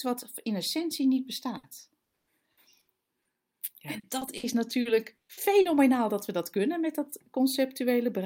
wat in essentie niet bestaat. En dat is natuurlijk fenomenaal dat we dat kunnen met dat conceptuele